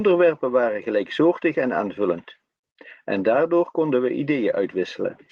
onderwerpen waren gelijksoortig en aanvullend en daardoor konden we ideeën uitwisselen.